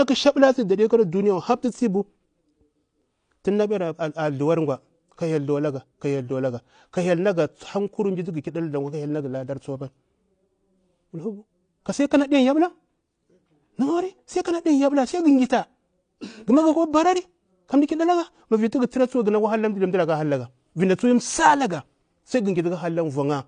nakha shaɓalasi ata khara duniya tin nabiyari a thuwari ngwa ka hyel thulaga ka hyel thulaga ka hyel naga hankur mji tu gha kiɗalada ka hyel naga ladar tsu apani wulhubu. ka sai kanadi an yaɓula nukha wari sai kah kanadi an yabulan nukhawari sai kanadi an yabula sai gu ngita guma gakwa barari kan kidalaga mah virti gar tara tsuwa ganati gakwa halan mdah tsuwa hallaga vinda stuwa msira laga sai gu ngita gagu halah nvu nkha.